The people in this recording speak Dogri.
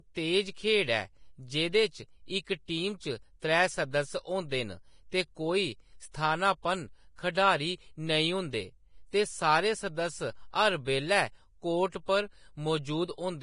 तेज खेढ ऐ जेह्‌‌‌दे च इक टीम च त्रै सदस्य होंदे न ते कोई स्थानापन्न खढारी नेईं होंदे, ते सारे सदस्य हर बेल्लै कोर्ट पर मजूद होंदे